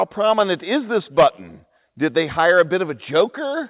prominent is this button? Did they hire a bit of a joker?